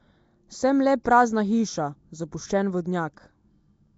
Sem le prazna hiša, zapuščen vodnjak.